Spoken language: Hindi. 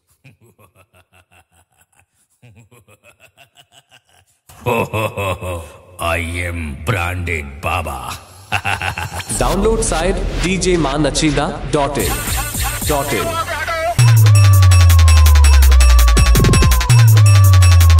I am branded Baba. Download site djmanachida.in.